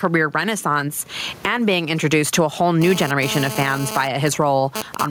career renaissance and being introduced to a whole new generation of fans via his role on